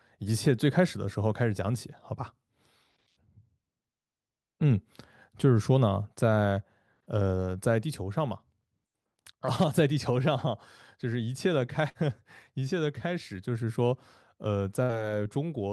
一切最开始的时候开始讲起，好吧？嗯，就是说呢，在呃在地球上嘛。啊，在地球上，就是一切的开，一切的开始，就是说，呃，在中国